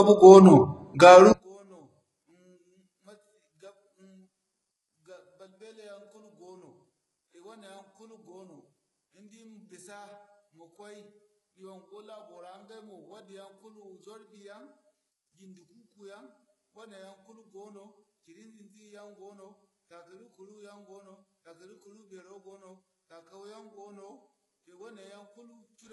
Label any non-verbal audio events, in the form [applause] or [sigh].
goono, gaaru goono, [noise] mate gabu [noise] balbeela yaŋ kulu goono, i wane yaŋ kulu goono. Ni di ma bisa, ma koy yongo laabo ra, ɲgay mo wadin yaŋ kulu, zorbi yaŋ, jinde kuuku yaŋ, wane yaŋ kulu goono ciri zinzi yaŋ goono, takaru-karu yaŋ goono, takaru-karu beero goono, takau yaŋ goono, ce wane yaŋ kulu